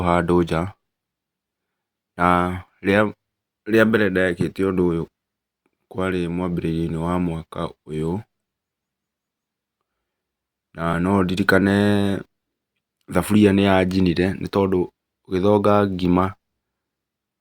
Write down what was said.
handũ nja. Rĩa mbere ndekĩte ũndũ ũyũ kwarĩ mwambĩrĩrioinĩ wa mwaka ũyũ. Na no ndirikane thabũria nĩ yanjinire nĩ tondũ ũgĩthonga ngima